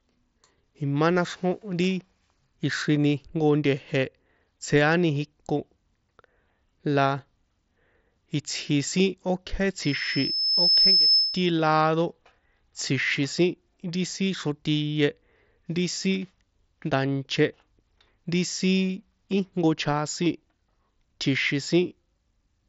imá náxrjón ri ixrini jnko nte̱je̱ tsjeani iko la itsji sin ókjé tsji̱xi̱n ókjé nketín lado tsji̱xi̱n sin ri sin xrotie ri sin nda̱nche ri sin íjnko chjasin tji̱xi̱n sin